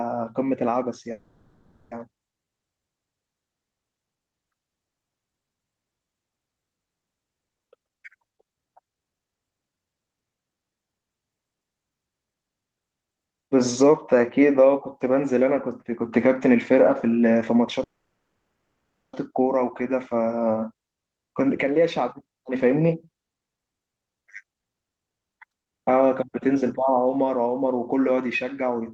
قمة العبث يعني بالظبط اكيد اه كنت بنزل انا كنت كنت كابتن الفرقه في ال- في ماتشات الكوره وكده فكان كان ليا شعبيه يعني فاهمني اه كان بتنزل بقى عمر عمر وكله يقعد يشجع